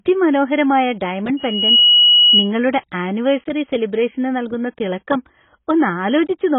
അതിമനോഹരമായ diamond pendant നിങ്ങളുടെ anniversary സെലിബ്രേഷന് നൽകുന്ന തിളക്കം ഒന്നാലോചിച്ചു